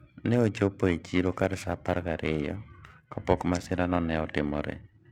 ne ochopo ga e siro kar sa apar gi ariyo kapok masira no ne otimore